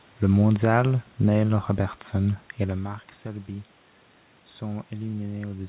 Le mondial, Neil Robertson et le Mark Selby sont éliminés au